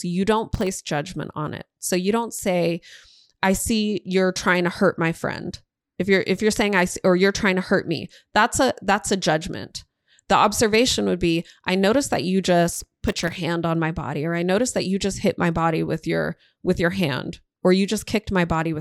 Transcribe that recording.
You don't place judgment on it. So you don't say, I see you're trying to hurt my friend. If you're if you're saying I see, or you're trying to hurt me, that's a that's a judgment. The observation would be I noticed that you just put your hand on my body or I noticed that you just hit my body with your with your hand or you just kicked my body with